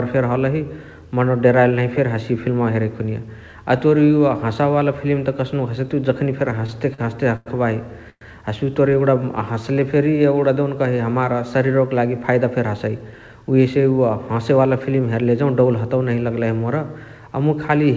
फेरी हलही मनवा डेराइल नहिया फेरी हसिय फिल्मावा हेरइ खुनिया । अ तोर इय हसवे वाला फिलिम त कसनुक हसइ तुइ जखानेए फेरी हसते क हसते हखबाही । हसे उअ तोर एगुणा हसले फेरी एगुणा देउनकही हमार सारीरवक लागी फाइदा फेरी हसइ । उहेसे उअ हसे वाला फिलिम हेरले जौ डौल हतउ नहिया लगलही मोर । अ मुइ खाली